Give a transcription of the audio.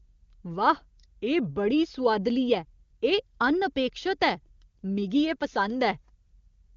वाह! एह् बड़ी सुआदली ऐ, एह् अनअपेक्षत ऐ। मिगी एह् पसंद ऐ।